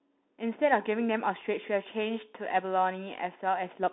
instead of giving them ostrich we have changed to abalone as well as lobster